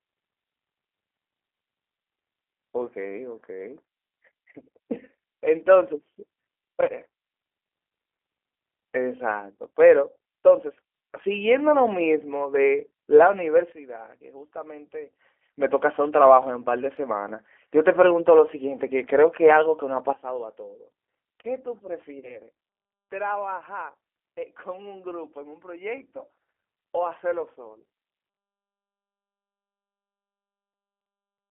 Ok, ok. Entonces, pe- exacto, pero entonces, siguiendo lo mismo de la universidad, que justamente me toca hacer un trabajo en un par de semanas, yo te pregunto lo siguiente, que creo que es algo que nos ha pasado a todos. ¿Qué tú prefieres? ¿Trabajar eh, con un grupo en un proyecto o hacerlo solo?